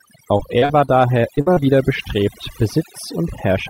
Auch er war daher immer wieder bestrebt, Besitz- und